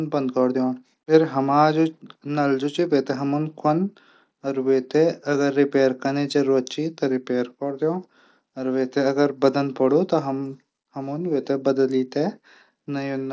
बंद कैरी दीण फिर हमन जू मेन नल च ऊ खुन च। अगर वेथे रिपेयर कनै जरूरत च वे थै भैर खुन। अगर बदल पुण त हमन वेथे बदली नयु